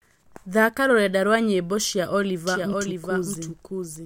thaaka rũrenda rwa nyĩmbo cia oliver mtukudzi